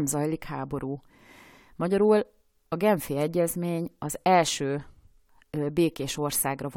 zajlik háború. Magyarul a Genfi Egyezmény az első békés országra